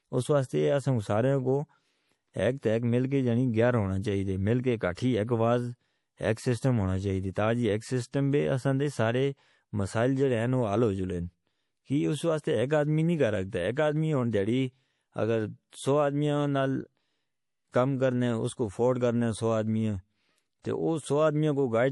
ایک سسٹم ہونا چاہیے تھا جی۔ ایک سسٹم بھی ہیں، سارے مسائل جڑے ہیں، انہوں نے آلہ جلن کی۔ اس واسطے ایک آدمی نہیں کر رکھتا۔ ایک آدمی ہونے جڑی اگر سو آدمیوں نال کام کرنے، اس کو فورد کرنے سو آدمیوں تو وہ سو آدمیوں کو گائیڈ